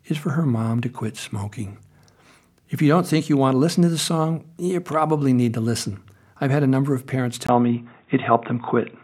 is for her mom to quit smoking. If you don't think you want to listen to the song, you probably need to listen. I've had a number of parents tell me it helped them quit.